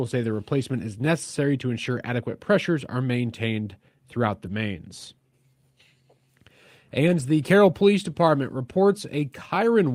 say the replacement is necessary to ensure adequate pressures are maintained throughout the mains. And the Carroll Police Department reports a Chiron